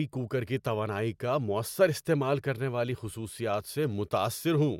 Cooker کی توانائی کا مؤثر استعمال کرنے والی خصوصیات سے متاثر ہوں!